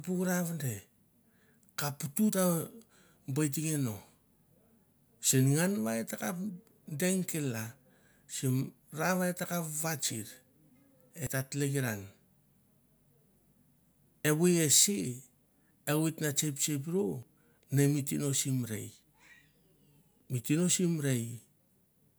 puk ra vende ka putu ta beit nge mo, sen ngan va e takap deng kel- la, sim ra va e takap vatsir et ta tlekiran, evoi ese e oit na tsep tsep ru ne mi tino